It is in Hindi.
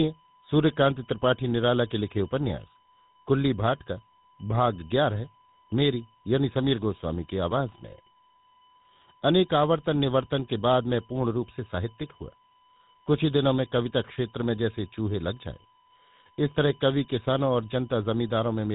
सूर्यकांत त्रिपाठी निराला के लिखे उपन्यास कुल्ली भाट का भाग ग्यारह मेरी यानी समीर गोस्वामी की आवाज में अनेक आवर्तन निवर्तन के बाद मैं पूर्ण रूप से साहित्यिक हुआ कुछ ही दिनों में कविता क्षेत्र में जैसे चूहे लग जाए इस तरह कवि किसानों और जनता जमींदारों में